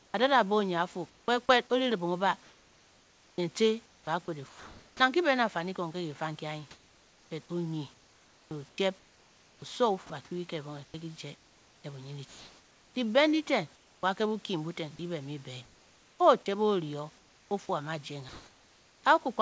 a da da bee onyi a fu kpet kpet o-ribiribing o-ba nenci ba- kpet efwon nang ki be ne afanikong ke kifang nki anyi bod onyi ne otyep osowo offu, bakyu kyikit kyibonge ke kije ne ke bunyin dyityem Dyibe ndyi eten wa ke Boki mbu ten ndi bi mu bi be e, a otyep o-ri o ofu, wo amu aje ng a, akwu